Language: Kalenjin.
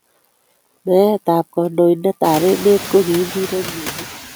Meetab kandoindetab emet kokiib rirek mising